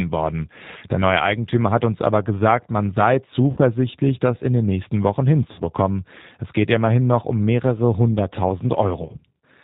worden. Der neue Eigentümer hat uns aber gesagt, man sei zuversichtlich, das in den nächsten Wochen hinzubekommen. Es geht immerhin noch um mehrere hunderttausend Euro.